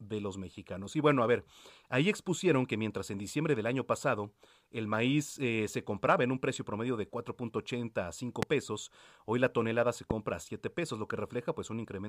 de los mexicanos. Y bueno, a ver, ahí expusieron que mientras en diciembre del año pasado el maíz eh, se compraba en un precio promedio de 4.80 a 5 pesos. Hoy la tonelada se compra a 7 pesos, lo que refleja pues un incremento